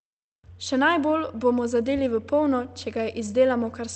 Še najbolj bomo zadeli v polno, če ga izdelamo kar